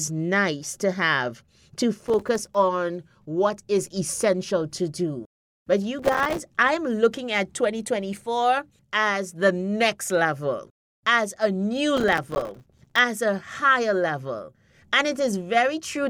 nice to have, to focus on what is essential to do. But you guys, I'm looking at 2024 as the next level, as a new level, as a higher level. And it is very true